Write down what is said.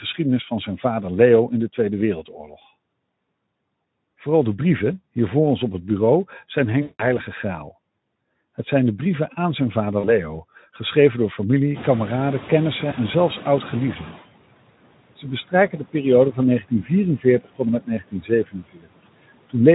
geschiedenis van zijn vader Leo in de Tweede Wereldoorlog. Vooral de brieven, hier voor ons op het bureau, zijn Henks heilige graal. Het zijn de brieven aan zijn vader Leo, geschreven door familie, kameraden, kennissen en zelfs oud Ze bestrijken de periode van 1944 tot en met 1947, toen Leo